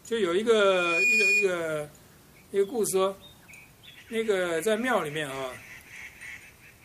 就有一个一个一个一个故事说，那个在庙里面啊，